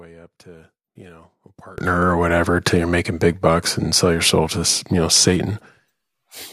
way up to, you know, a partner or whatever till you're making big bucks and sell your soul to, you know, Satan.